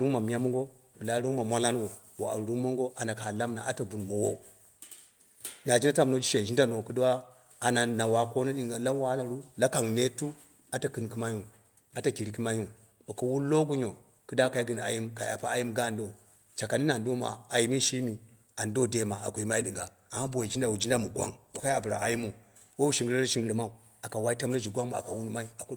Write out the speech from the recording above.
rong ma miya mongo, bɨla al nang ma mwalanwo ba al rong mongo anya ka lamɨna ata junmowu na jinda tamno na ji she jindano kɨduwa anya na wa koono la wahda ru la kang netru ata kɨnkɨmoniu, ata kɨrkɨmaiu boko wul lowo gunyo kɨda kai gɨn ayim kai apa ayin gaanwo shaka nini an dooma ayimmi shimi ambo daema, amma boye jindawo jindawo mɨ gwang wo kai apɨra ayimmu, wo wu shingɨrere shingɨrɨmau aka wai tamno ji gwang mi aka walmai laku